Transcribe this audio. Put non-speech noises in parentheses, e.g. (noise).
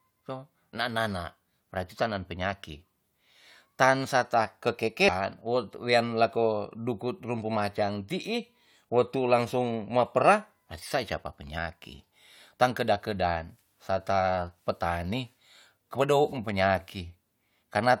(unintelligible) na naan na berarti taanan penyaki tan sa ta keke ketan wo wean lako dukut rumpu macan ti'i wo tu langsung ma pera ma se ai sapa penyaki tan kedang kedang sa ta petani kodowo kong penyaki karna